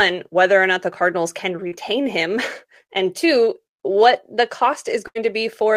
One, whether or not the Cardinals can retain him, and two, what the cost is going to be for